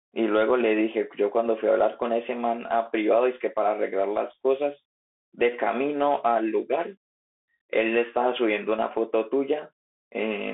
y luego le dije, yo cuando fui a hablar con ese man a privado, es que para arreglar las cosas, de camino al lugar, él le estaba subiendo una foto tuya en